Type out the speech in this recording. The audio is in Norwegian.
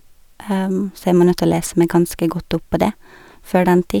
Så jeg må nødt å lese meg ganske godt opp på det før den tid.